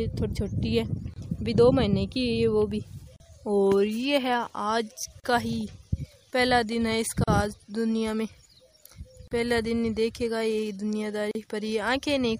थोड़ी छोटी है अभी दो महीने की ये वो भी और ये है आज का ही पहला दिन है इसका आज दुनिया में पहला दिन ही देखेगा ये दुनियादारी पर ये आंखें नहीं